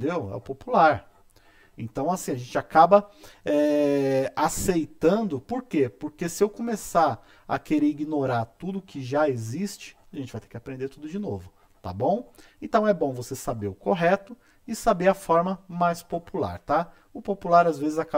entendeu? É o popular. Então, assim, a gente acaba é, aceitando. Por quê? Porque se eu começar a querer ignorar tudo que já existe, a gente vai ter que aprender tudo de novo, tá bom? Então, é bom você saber o correto e saber a forma mais popular, tá? O popular, às vezes, acaba